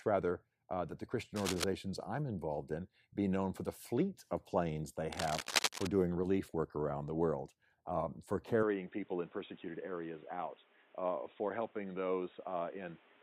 rather uh, that the Christian organizations I'm involved in be known for the fleet of planes they have for doing relief work around the world. Um, for carrying people in persecuted areas out, uh, for helping those uh, in